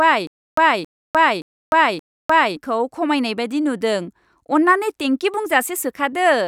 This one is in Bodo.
फंबाय, बेसेनखौ खमायनाय बायदि नुदों। अन्नानै टेंकि बुंजासे सोखादो।